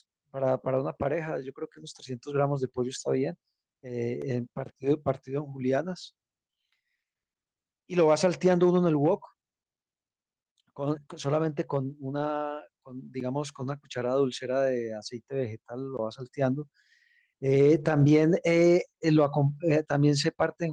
para, para una pareja, yo creo que unos 300 gramos de pollo está bien, eh, en partido, partido en julianas. Y lo va salteando uno en el wok, con- con- solamente con una, con, digamos, con una cucharada dulcera de aceite vegetal, lo va salteando Eh, también, eh, eh, lo, acom- eh, también se parte en